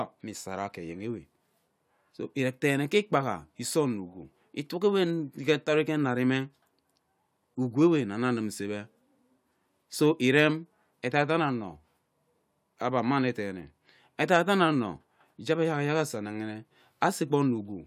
nwe isara gee ano eyenwe so ire deene gee ikpaha ise ono ugwu itigi nwe ke tarai kereme ugwuwe nana nnym seme so irem edaidan ano ebe amane deene edaidan ano igee ebe eyak eyak asa enehene ase gba ano